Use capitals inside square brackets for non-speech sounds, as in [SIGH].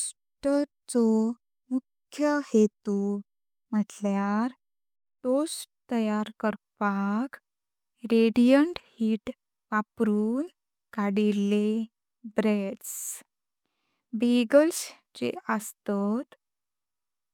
टोस्टर चो मुख्य हेतु म्हुटल्यार टोस्ट तयार करपाक रेडियंट हीट वापरून काडिल्ले ब्रेडस। बॅग्लेस जे अस्तात [HESITATION]